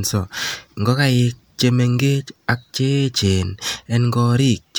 ngokaik che mengech ak cheechen en korik